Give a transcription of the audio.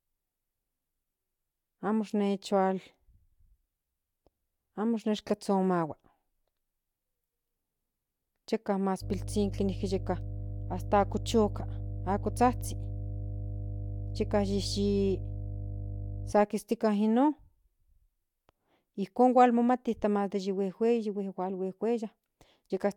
amo neztlazhomahua yeka mas pinzhikli yeka hasta ako choka ako zhazhi yeka yi san kistke in non ijkon yi momati mas den huejuei huits otkatka